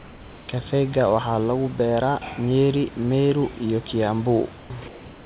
Kafeega waxaa lagu beeraa Nyeri, Meru, iyo Kiambu.